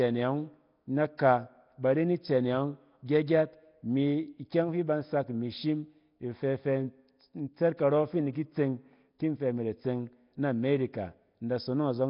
e yɔng naka baren ken e yɔng gyagyat, ikyɛng fi ibang sak ba fɛ fɛ in tsɛt karɔ fi in di ki tseng ki in fɛ ini da tseng na amerika in da sonong azɔng